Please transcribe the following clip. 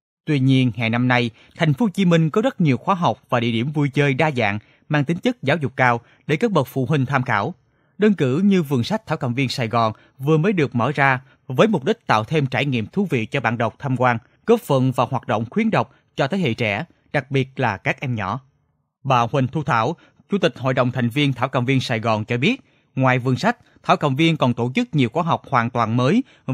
Tuy nhiên, hè năm nay, thành phố Hồ Chí Minh có rất nhiều khóa học và địa điểm vui chơi đa dạng mang tính chất giáo dục cao để các bậc phụ huynh tham khảo. Đơn cử như vườn sách Thảo Cầm Viên Sài Gòn vừa mới được mở ra với mục đích tạo thêm trải nghiệm thú vị cho bạn đọc tham quan, góp phần vào hoạt động khuyến đọc cho thế hệ trẻ, đặc biệt là các em nhỏ. Bà Huỳnh Thu Thảo, Chủ tịch Hội đồng thành viên Thảo Cầm Viên Sài Gòn cho biết, ngoài vườn sách, Thảo Cầm Viên còn tổ chức nhiều khóa học hoàn toàn mới